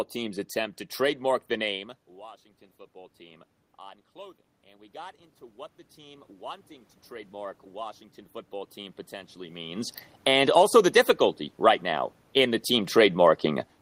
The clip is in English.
team's attempt to trademark the name Washington football team on clothing. And we got into what the team wanting to trademark Washington football team potentially means, and also the difficulty right now in the team trademarking